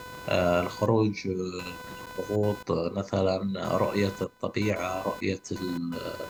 آه الخروج آه، من الضغوط آه، مثلا رؤية الطبيعة رؤية ال-